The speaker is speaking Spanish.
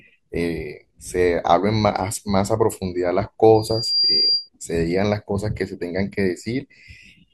eh, se hablen más, más a profundidad las cosas, eh, se digan las cosas que se tengan que decir